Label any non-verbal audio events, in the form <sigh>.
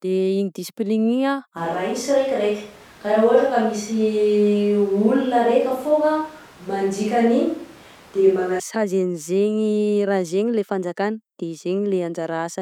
de igny discipline igny arahin'ny siraikaraika koa ohatra ka misy <hesitation> olona raika fôgna mandika an'iny de magnasazy anzegny raha zegny le fanjakana de zegny le anjara asany.